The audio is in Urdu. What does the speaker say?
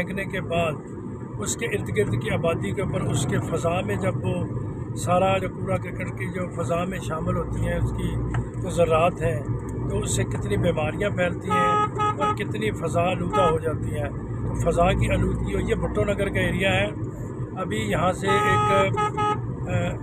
پھینکنے کے بعد اس کے ارد گرد کی آبادی کے اوپر اس کے فضا میں جب وہ سارا جو کوڑا کرکٹ کی جو فضا میں شامل ہوتی ہیں اس کی جو ذرات ہیں تو اس سے کتنی بیماریاں پھیلتی ہیں اور کتنی فضا آلودہ ہو جاتی ہیں تو فضا کی آلودگی اور یہ بھٹو نگر کا ایریا ہے ابھی یہاں سے ایک